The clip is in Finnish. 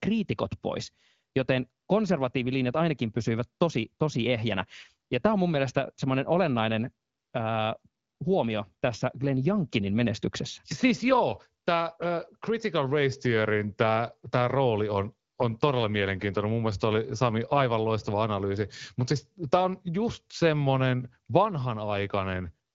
Trump-kriitikot pois. Joten konservatiivilinjat ainakin pysyivät tosi, tosi ehjänä. Ja tämä on mun mielestä semmoinen olennainen ää, huomio tässä Glenn Jankinin menestyksessä. Siis joo, tämä Critical Race Theoryn tämä rooli on on todella mielenkiintoinen. Mun mielestä oli Sami aivan loistava analyysi. Mutta siis tämä on just semmoinen vanhanaikainen